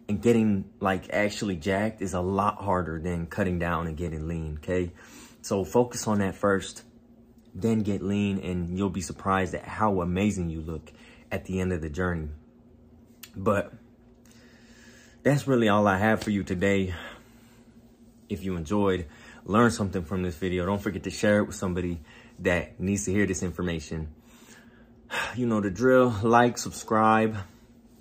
and getting like actually jacked is a lot harder than cutting down and getting lean, okay? So focus on that first, then get lean and you'll be surprised at how amazing you look at the end of the journey. But that's really all I have for you today. If you enjoyed, learn something from this video. Don't forget to share it with somebody that needs to hear this information. You know the drill, like, subscribe,